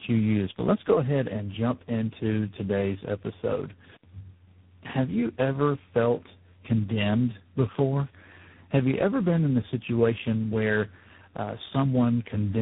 you use. But let's go ahead and jump into today's episode. Have you ever felt condemned before? Have you ever been in a situation where uh, someone condemned